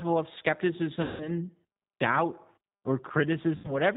of skepticism and doubt or criticism, whatever